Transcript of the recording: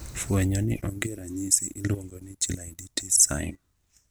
Fuenyo ni onge ranyisi iluongo ni Chilaiditi's sign